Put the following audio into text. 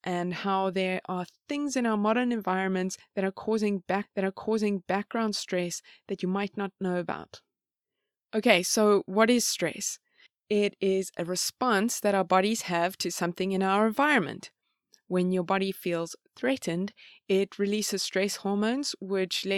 and how there are things in our modern environments that are causing background stress that you might not know about. Okay, so what is stress? It is a response that our bodies have to something in our environment. When your body feels threatened, it releases stress hormones, which let